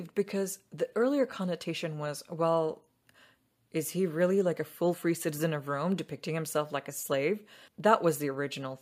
because the earlier connotation was, well, is he really like a full free citizen of Rome, depicting himself like a slave? That was the original